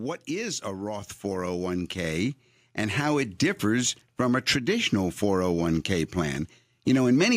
what is a Roth 401k and how it differs from a traditional 401k plan. You know, in many